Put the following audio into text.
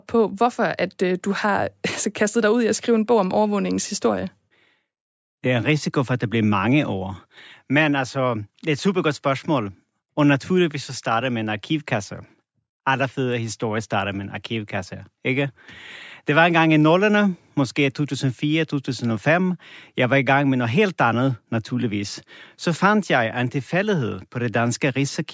på, hvorfor at øh, du har altså, kastet dig ud i at skrive en bog om overvågningens historie? Der er risiko for, at det bliver mange år. Men altså, det er et super godt spørgsmål. Og naturligvis så starter med en arkivkasse. Alle fede historier starter med en arkivkasse, ikke? Det var engang i nullerne, måske 2004-2005. Jeg var i gang med noget helt andet, naturligvis. Så fandt jeg en tilfældighed på det danske Rigsarkiv.